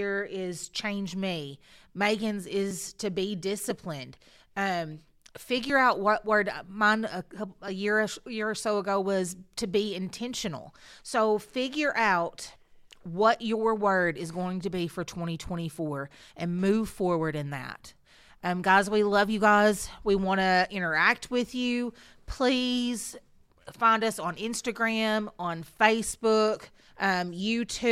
year is Change Me. Meagan's is to be disciplined. Um, figure out what word mine a, a year a year or so ago was to be intentional. So figure out what your word is going to be for 2024 and move forward in that. Um, guys, we love you guys. We want to interact with you. Please find us on Instagram, on Facebook, um, YouTube.